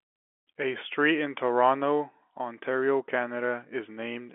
A street in Toronto, Ontario, Canada, is named